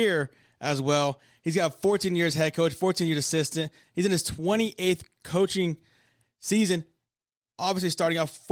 here as well. He's got 14 years head coach, 14 years assistant. He's in his 28th coaching season, obviously starting off